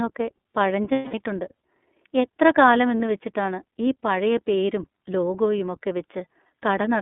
ഒക്കെ പഴഞ്ചനായിട്ടുണ്ട്; എത്ര കാലം എന്നുവെച്ചിട്ടാണ് ഈ പഴയ പേരും ലോഗോയും ഒക്കെ വെച്ച് കട